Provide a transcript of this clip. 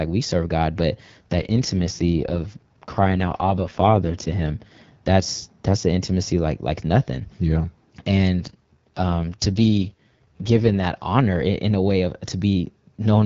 like we serve God. But that intimacy of crying out Abba Father to Him that's that's the intimacy like like nothing. Yeah. And um, to be given that honor in, in, a way of to be known